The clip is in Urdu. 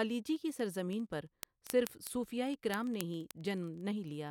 ہالیجی کی سرزمین پر صرف صوفیا کرام نے ہی جنم نہیں لیا۔